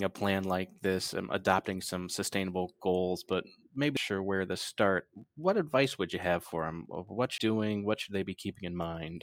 a plan like this, and um, adopting some sustainable goals, but maybe sure where to start, what advice would you have for them? What should doing? What should they be keeping in mind?